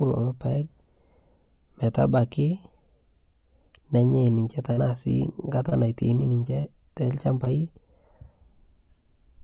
leloo paeg metabaki nenyai ninshe tanaa sii ngataa naitaini ninshe telshampai